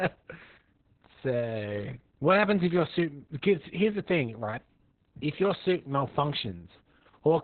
so. What happens if your suit. Here's the thing, right? If your suit malfunctions, Hawkeye